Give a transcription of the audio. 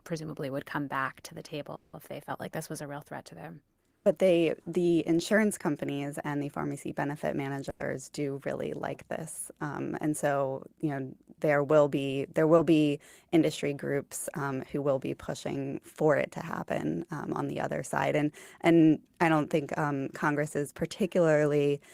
presumably would come back to the table if they felt like this was a real threat to them. But they, the insurance companies and the pharmacy benefit managers do really like this, um, and so you know there will be there will be industry groups um, who will be pushing for it to happen um, on the other side, and and I don't think um, Congress is particularly